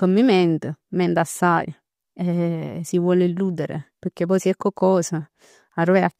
Secondo me mente, mente assaje si vuole illudere, pecchè poi si è coccos, arò vaje a